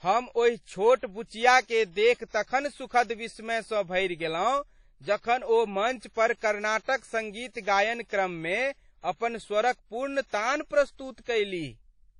हम ओहि छोट बुचियाके देखि तखन सुखद विस्मयसँ भरि गेलहुँ जखन ओ मञ्च पर कर्नाटक सङ्गीत गायन क्रममे अपन स्वरक पूर्ण तान प्रस्तुत कयलीह।